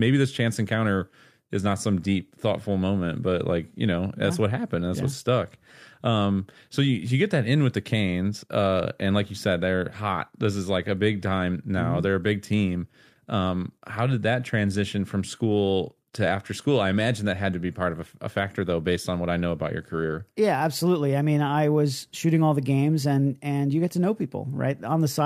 maybe this chance encounter is not some deep thoughtful moment but like you know that's yeah. what happened that's yeah. what stuck um, so you, you get that in with the canes uh, and like you said they're hot this is like a big time now mm-hmm. they're a big team um, how did that transition from school to after school i imagine that had to be part of a, a factor though based on what i know about your career yeah absolutely i mean i was shooting all the games and and you get to know people right on the